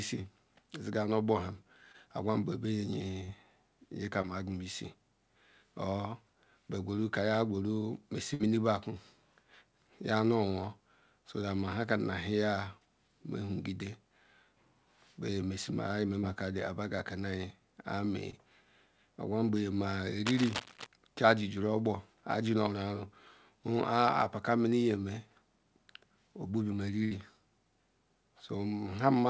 Egumisi se ga nu obpo ham egwgbe be ye kam ega misi bu guru ku ehu guru mesho mini baku ya nuo wan so ma hakam ma ehi mu digem besi ma hi ba ka kolu ihi ome egwgbe ma a riri ja isiri objo a na rune wone ha baka mini ma ji iriri, ham ma